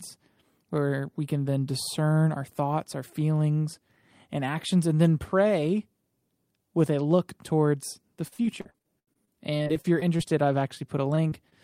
where we can then discern our thoughts, our feelings, and actions, and then pray with a look towards the future. And if you're interested, I've actually put a link